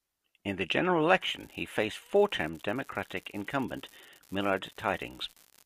In the general election, he faced four-term Democratic incumbent Millard Tydings.